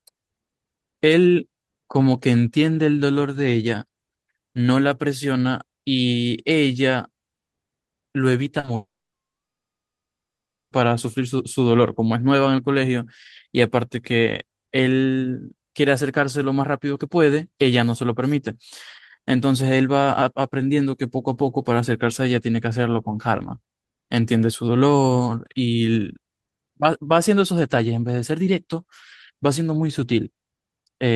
él como que entiende el dolor de ella, no la presiona y ella lo evita mucho. para sufrir su, su dolor, como es nueva en el colegio, y aparte que él quiere acercarse lo más rápido que puede, ella no se lo permite. Entonces él va a- aprendiendo que poco a poco para acercarse a ella tiene que hacerlo con calma. Entiende su dolor y va, va haciendo esos detalles. En vez de ser directo, va siendo muy sutil.